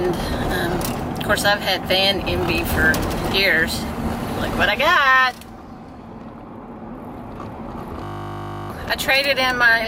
um, of course, I've had van envy for years. Look what I got. I traded in my